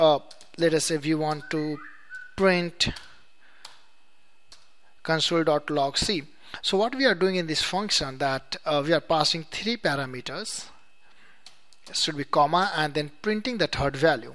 uh, let us say we want to print console.log c so what we are doing in this function that uh, we are passing three parameters should be comma and then printing the third value